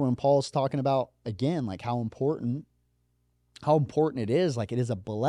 when Paul's talking about again, like how important, how important it is. Like it is a